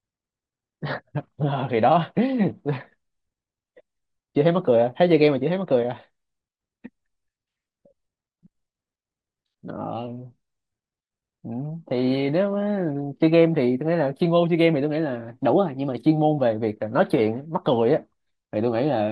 Ờ, thì đó chưa thấy mắc cười à? thấy chơi game mà chưa thấy mắc cười à đó. Ừ. thì nếu mà chơi game thì tôi nghĩ là chuyên môn chơi game thì tôi nghĩ là đủ rồi nhưng mà chuyên môn về việc là nói chuyện mắc cười á thì tôi nghĩ là